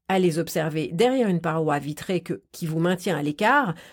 à les observer derrière une paroi vitrée qui vous maintient à l'écart,